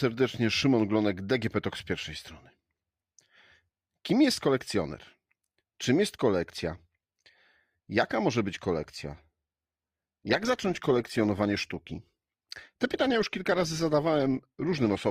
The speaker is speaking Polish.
serdecznie. Szymon Glonek, DGP Tok z pierwszej strony. Kim jest kolekcjoner? Czym jest kolekcja? Jaka może być kolekcja? Jak zacząć kolekcjonowanie sztuki? Te pytania już kilka razy zadawałem różnym